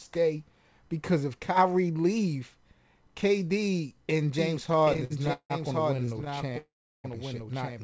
stay because if Kyrie leave, KD and James Harden is not going to win no championship. Not in my opinion.